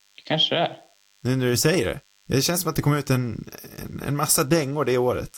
Det kanske det är nu när du säger det. Det känns som att det kom ut en, en, en massa dängor det året.